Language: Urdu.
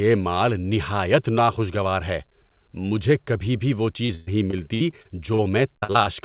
مال نہایت ناخوشگوار ہے۔ مجھے کبھی بھی وہ چیز نہیں ملتی جو میں تلاش